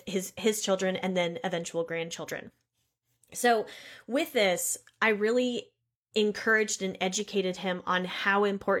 his his children and then eventual grandchildren. So with this, I really encouraged and educated him on how important